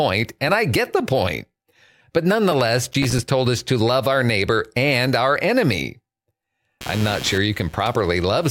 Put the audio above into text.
point, and I get the point. But nonetheless, Jesus told us to love our neighbor and our enemy. I'm not sure you can properly love